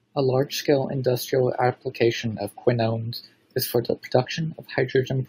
A large scale industrial application of quinones is for the production of hydrogen